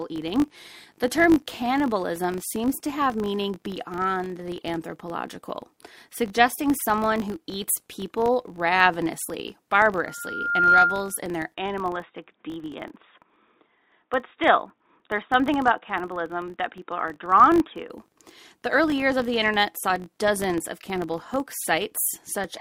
eating, the term cannibalism seems to have meaning beyond the anthropological, suggesting someone who eats people ravenously, barbarously, and revels in their animalistic deviance. But still, there's something about cannibalism that people are drawn to. The early years of the internet saw dozens of cannibal hoax sites, such